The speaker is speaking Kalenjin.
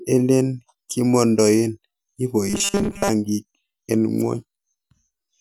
ele kimondoen iboishen rangik en ngwony.